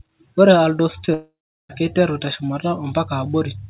Ore Aldosterone keiteru teshumata ombaka abori.